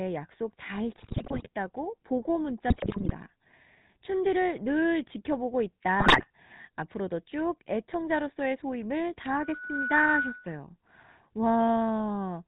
약속 잘 지키고 있다고 보고 문자 드립니다. 춘디를 늘 지켜보고 있다. 앞으로도 쭉 애청자로서의 소임을 다하겠습니다. 하셨어요. 와.